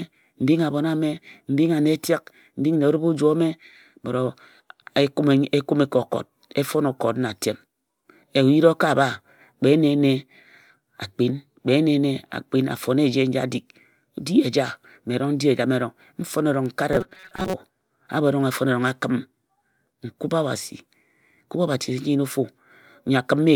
n bing abhon ame. kpe ene nnya fone eje nji a dik a di mme n di ejame. nji m fon n kare abho. erong a fon a kareəm. n sure njom ame etek ejame n kub obhasi bət e joe ka okot na atem. efon okot na atem oyiri